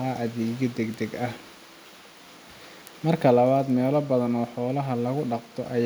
adeegyo degdeg ah. Marka labaad, meelo badan oo xoolaha lagu dhaqdo